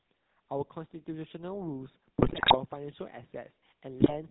our Constitutional rules protect our financial assets and land